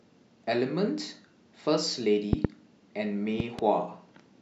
Element First Lady and Mei Hua